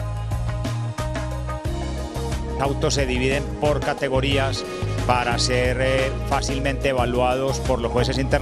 Los autos se dividen por categorías para ser eh, fácilmente evaluados por los jueces